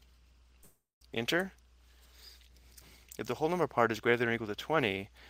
enter. If the whole number part is greater than or equal to 20,